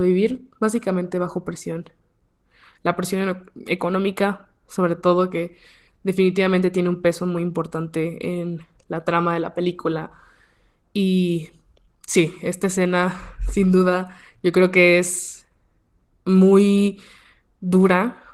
vivir básicamente bajo presión. La presión económica, sobre todo que definitivamente tiene un peso muy importante en la trama de la película y sí, esta escena, sin duda, yo creo que es muy dura